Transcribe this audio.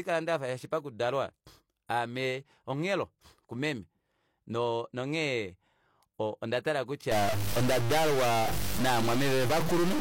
kala ndahafa shaashi pakudalwa aame onghelo kumeme nonghee ondatala kutya ondadalwa namwameme ovakulunhu